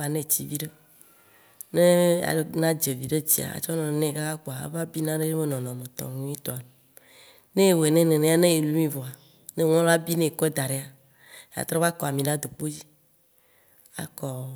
gba nɛ tsi viɖe. Ne anɔ na dze viɖe tsia atsɔ nɔnɛ kaka kpoa eva bina ɖe ye be nɔnɔ me tɔ nu nyuitɔa. Ne ewɔe nɛ nenea, ne elui voa, ne mɔlua bi ye kɔɛ daɖɛa. Yatrɔ va kɔ ami ɖe adokpo dzi, akɔ